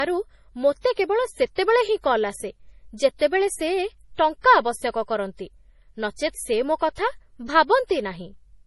ଠାରୁ ମୋତେ କେବଳ ସେତେବେଳେ ହିଁ କଲ୍ ଆସେ, ଯେତେବେଳେ ସେ ଟଙ୍କା ଆବଶ୍ୟକ କରନ୍ତି, ନଚେତ୍ ସେ ମୋ କଥା ଭାବନ୍ତି ନାହିଁ